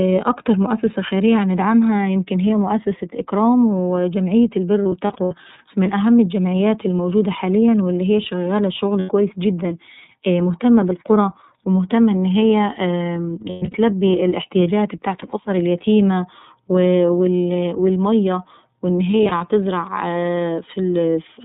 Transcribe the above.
اكتر مؤسسة خيرية عندعمها يمكن هي مؤسسة اكرام وجمعية البر والتقوى. من أهم الجمعيات الموجودة حاليا واللي هي شغالة شغل اكويس جدا. هي مهتمة بالقرى ومهتمة ان هي اتلبي الاحتياجات ابتاعة الأسر اليتيمية والمية وان هي عتزرع في